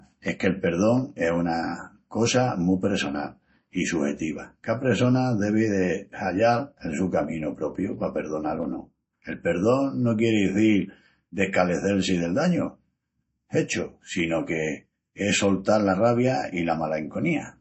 es que'l perdón es una cosa mu pressonal i sujetiva. Cá pressona devi de hallal el su caminu propiu pa perdonal o no. El perdón no quieri izil descalecel-si del dañu hechu, sino que es soltal la ravia i la malaenconía.